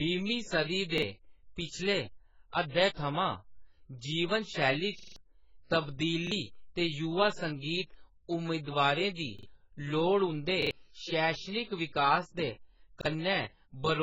बीह्मीं सदी दे पिछले अद्धै थमां, जीवन शैली च तब्दीली ते युवा संगीत उम्मीदवारें दी लोड़ उंʼदे शैक्षणिक विकास दे कन्नै